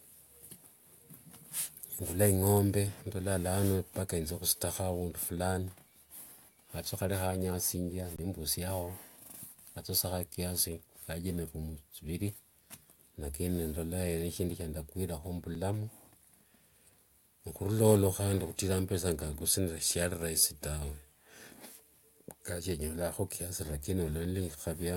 nengula ingombe, nendola lano mpaka ndasutakho avundu fulani. Hanthu nikhali khanyasingia nevusiakho. hanthu sa kiasi ingawaje n room thiviri, lakini endolakholo eyo shindu shindakwirirakho mbulamo. Nekhendi, khurula olo okhutira mapesa ngako siluari rahisi tawe. ingawaje nyolakho kiasi lakini olo niluo ikhavi